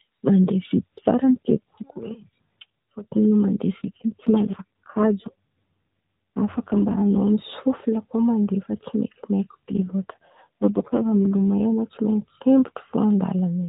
Mandeha vinty faran̈y raha tiako kokoa e fôtiny an̈ao mande vinty tsy malaky kajo afaka mba an̈ao misofle koa an̈ao mandeha maikimaiky be loatra, en̈ao baka milomay an̈ao tsy maintsy sempotro fo andalan̈a